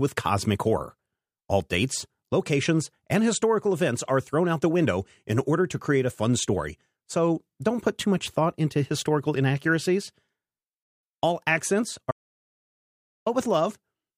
with cosmic horror. All dates, locations, and historical events are thrown out the window in order to create a fun story, so don't put too much thought into historical inaccuracies. All accents are but with love,